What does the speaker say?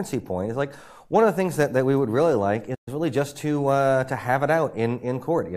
point is like one of the things that, that we would really like is really just to, uh, to have it out in, in court, you